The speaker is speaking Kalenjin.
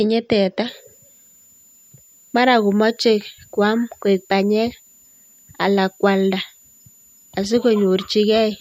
enye teta, mara komoche kwam kwek panyek anan kwalda asikonyorchigei